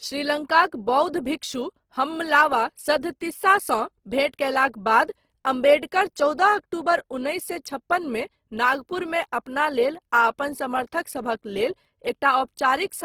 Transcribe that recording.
श्रीलङ्काक बौद्ध भिक्षु हम्मलावा सद्धतिस्सासँ भेंट कयलाक बाद अम्बेडकर चौदह अक्टूबर उन्नैस सए छप्पनमे नागपुरमे अपना लेल आ अपन समर्थकसभक लेल एकटा औपचारिक